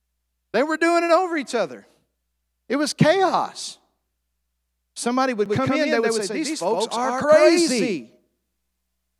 They were doing it over each other. It was chaos. Somebody would come in, they would say, These folks are crazy.